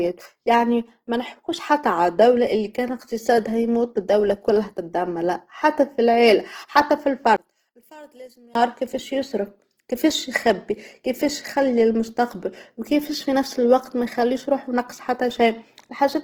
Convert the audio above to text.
حياتو، يعني ما نحكوش حتى عالدوله اللي كان إقتصادها يموت الدوله كلها تدمر، لاء، حتى في العالم، حتى في الفرد، الفرد لازم يعرف كيفاش يصرف، كيفاش يخبي، كيفاش يخلي للمستقبل وكيفاش في نفس الوقت ما يخليش روحو ناقص حتى شي، الحاجات